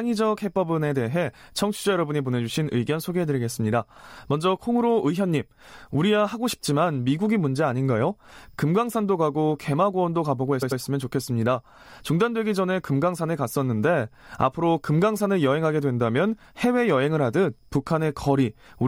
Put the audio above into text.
창의적 해법은에 대해 청취자 여러분이 보내주신 의견 소개해드리겠습니다. 먼저 콩으로 의현님, 우리야 하고 싶지만 미국이 문제 아닌가요? 금강산도 가고 개마고원도 가보고 했으면 좋겠습니다. 중단되기 전에 금강산에 갔었는데 앞으로 금강산을 여행하게 된다면 해외 여행을 하듯 북한의 거리, 우리